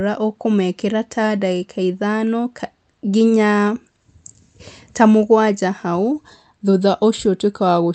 ũkũmekĩra ta ndagĩka ithano nginya ta mũgwanja hau thutha ũcio ũtuĩke wa